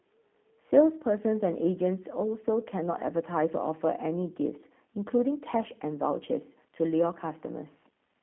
salespersons and agents also cannot advertise or offer any gifts including cash and vouchers to lure customers